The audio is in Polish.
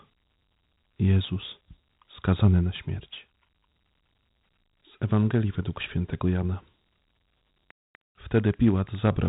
Jezus skazany na śmierć. Z Ewangelii według świętego Jana. Wtedy Piłat zabrał